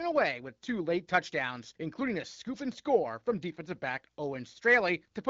away with two late touchdowns, including a scoop and score from defensive back Owen Straley to